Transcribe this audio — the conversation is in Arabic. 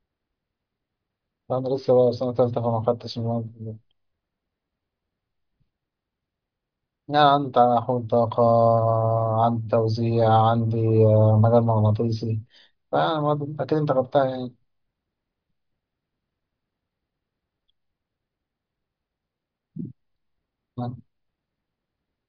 أنا لسه بقى في سنة تالتة فما خدتش المواد دي يعني عندي تحول طاقة عندي توزيع عندي آه، مجال مغناطيسي فأنا أكيد أنت خدتها يعني